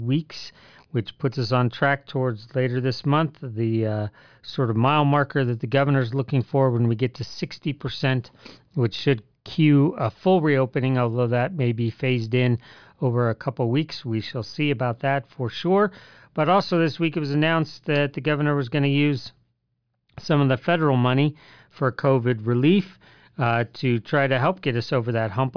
weeks which puts us on track towards later this month, the uh, sort of mile marker that the governor's looking for when we get to 60%, which should cue a full reopening, although that may be phased in over a couple weeks. We shall see about that for sure. But also this week, it was announced that the governor was going to use some of the federal money for COVID relief uh, to try to help get us over that hump